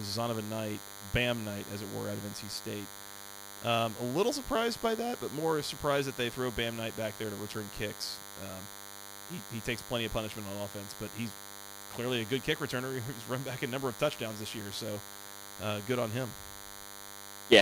Zonovan Knight, Bam Knight, as it were, out of NC State. Um, a little surprised by that, but more surprised that they throw Bam Knight back there to return kicks. Um, he, he takes plenty of punishment on offense, but he's clearly a good kick returner. He's run back a number of touchdowns this year, so uh, good on him.